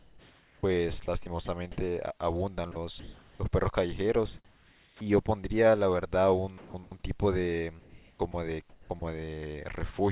pues lastimosamente abundan los, los perros callejeros y yo pondría la verdad un, un, un tipo de como de como de refugio,